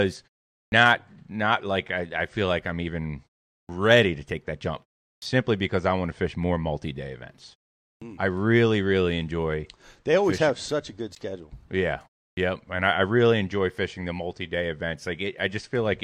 not not like I, I feel like I'm even ready to take that jump, simply because I want to fish more multi-day events. Mm. I really really enjoy. They always fishing. have such a good schedule. Yeah, yep, and I, I really enjoy fishing the multi-day events. Like it, I just feel like